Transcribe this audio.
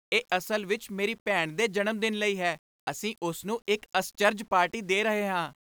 ਇਹ ਅਸਲ ਵਿੱਚ ਮੇਰੀ ਭੈਣ ਦੇ ਜਨਮ ਦਿਨ ਲਈ ਹੈ। ਅਸੀਂ ਉਸ ਨੂੰ ਇੱਕ ਅਸਚਰਜ ਪਾਰਟੀ ਦੇ ਰਹੇ ਹਾਂ।